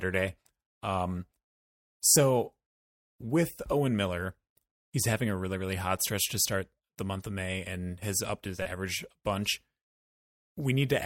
Saturday. Um, so with Owen Miller, he's having a really, really hot stretch to start the month of May and has upped his average a bunch. We need to